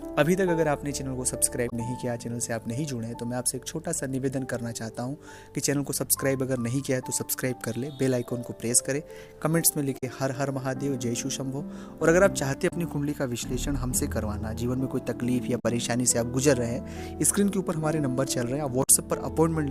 अभी तक अगर आपने चैनल को सब्सक्राइब नहीं किया चैनल से आप नहीं जुड़े हैं तो मैं आपसे एक छोटा सा निवेदन करना चाहता हूँ कि चैनल को सब्सक्राइब अगर नहीं किया है तो सब्सक्राइब कर ले बेल आइकॉन को प्रेस करें कमेंट्स में लिखे हर हर महादेव जय शु शंभो और अगर आप चाहते हैं अपनी कुंडली का विश्लेषण हमसे करवाना जीवन में कोई तकलीफ या परेशानी से आप गुजर रहे हैं स्क्रीन के ऊपर हमारे नंबर चल रहे हैं आप व्हाट्सएप पर अपॉइंटमेंट